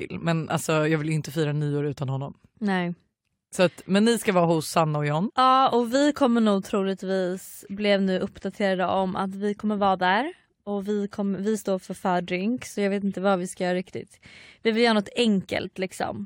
vill men alltså jag vill ju inte fira nyår utan honom. Nej. Så att, men ni ska vara hos Sanna och John. Ja och vi kommer nog troligtvis, blev nu uppdaterade om att vi kommer vara där och vi, kom, vi står för fördrink så jag vet inte vad vi ska göra riktigt. Vi vill göra något enkelt liksom